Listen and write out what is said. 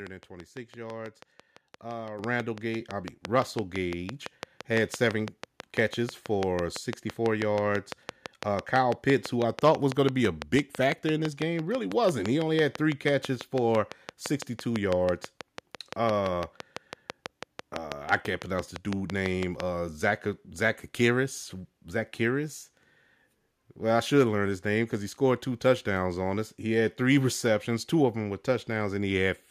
126 yards. Uh, Randall Gage, I mean, Russell Gage had seven catches for 64 yards. Uh, Kyle Pitts, who I thought was going to be a big factor in this game, really wasn't. He only had three catches for 62 yards. Uh, uh, I can't pronounce the dude name, uh, Zach Zachakiris, Zachakiris. Well, I should learn his name because he scored two touchdowns on us. He had three receptions, two of them were touchdowns, and he had